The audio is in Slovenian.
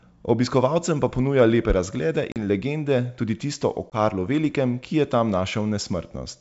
Obiskovalcem pa ponuja lepe razglede legende, tudi tisto o Karlu Velikem, ki je tam našel nesmrtnost.